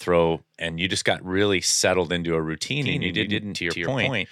throw, and you just got really settled into a routine. And you didn't, to your point,